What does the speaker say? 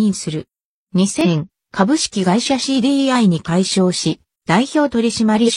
任する。2007年、株式会社 CDI に解消し、代表取締